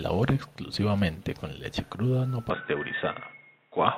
elabora exclusivamente con leche cruda no pasteurizada, cuajo